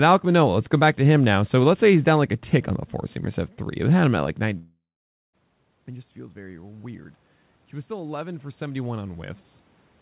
Alek Manoah, let's go back to him now. So let's say he's down like a tick on the four seamers Have three. It had him at like 91. It just feels very weird. He was still 11 for 71 on whiffs.